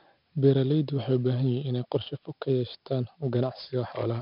Beeralaydu waxay u baahan yihiin inay qorshe fog ka yeeshaan ganacsiga xoolaha.